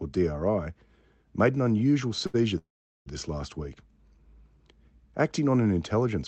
or DRI, made an unusual seizure this last week. Acting on an intelligence